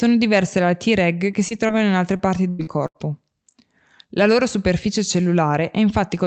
sono diverse dalla T-reg che si trovano in altre parti del corpo. La loro superficie cellulare è infatti